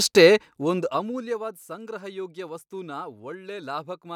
ಈಗಷ್ಟೇ ಒಂದ್ ಅಮೂಲ್ಯವಾದ್ ಸಂಗ್ರಹಯೋಗ್ಯ ವಸ್ತುನ ಒಳ್ಳೆ ಲಾಭಕ್